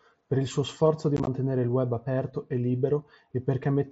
Per il suo sforzo di mantenere il web aperto e libero e perché mette